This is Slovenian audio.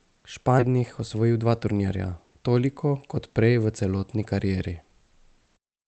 Španec tednih osvojil dva turnirja, toliko kot prej v celotni karieri.